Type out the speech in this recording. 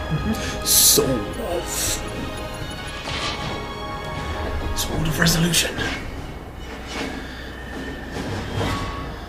Soul of. Sword of Resolution.